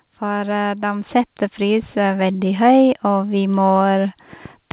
For dem setter pris veldig høy, og vi må